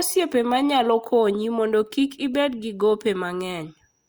osiepe ma nyalo konyi mondo kik ibed gi gope mang'eny.